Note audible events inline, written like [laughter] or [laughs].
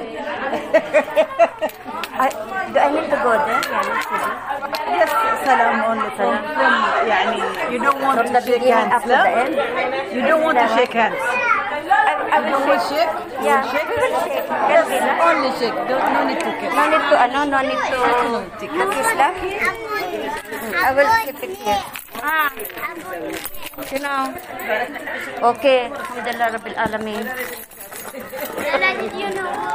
[laughs] I, do I need to go there? Yeah, just salam only from, from يعني you don't want from to shake hands after the end. you don't want to shake hands I, I will shake. shake. Yeah, will shake. will shake. yes. only shake. Don't, no need to kiss. No need to. Uh, no, no need to. No kiss. Kiss, I will keep it here. Ah. You know. Okay. Alhamdulillah Rabbil Alameen. did you know?